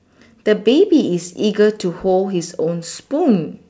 the baby is eager to hold his own spoon